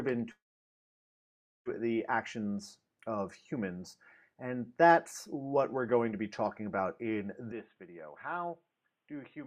driven to the actions of humans. And that's what we're going to be talking about in this video. How do humans